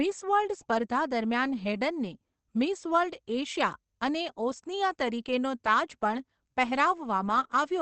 miss World સ્પર્ધા દરમિયાન હેડનને 'મિસ વર્લ્ડ એશિયા અને ઓસનિયા' તરીકેનો તાજ પણ પહેરાવવામાં આવ્યો